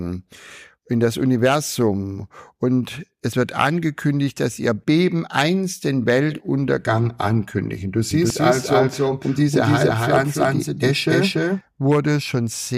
in das Universum und es wird angekündigt, dass ihr Beben einst den Weltuntergang ankündigen. Du siehst also um diese Heilpflanze, die Esche, wurde schon